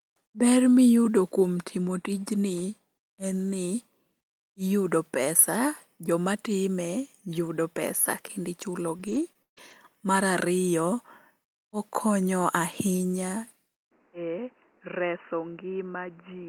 Ber miyudo kuom timo tijni en ni, iyudo pesa. Jomatime yudo pesa kendo ichulogi. Mar ariyo, okonyo ahinya e reso ngima ji